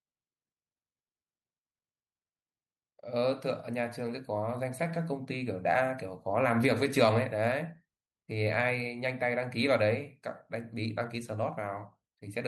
ở thượng nhà trường sẽ có danh sách các công ty kiểu đã kiểu có làm việc với trường ấy đấy thì ai nhanh tay đăng ký vào đấy các đăng ký đăng ký slot vào thì sẽ được